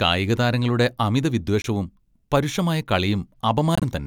കായികതാരങ്ങളുടെ അമിതവിദ്വേഷവും, പരുഷമായ കളിയും അപമാനം തന്നെ.